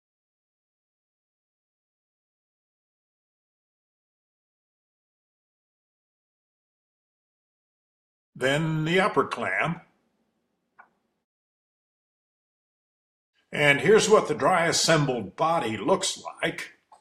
then the upper clam. And here's what the dry assembled body looks like.